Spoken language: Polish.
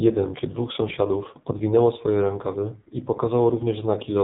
"Jeden czy dwóch sąsiadów odwinęło swoje rękawy i pokazało również znaki